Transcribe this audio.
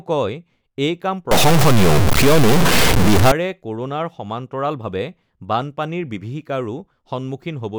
কয়, এই কাম প্ৰশংসনীয়ও কিয়নো বিহাৰে ক'ৰোনাৰ সমান্তৰালভাৱে বানপানীৰ বিভীষিকাৰো সন্মুখীন হ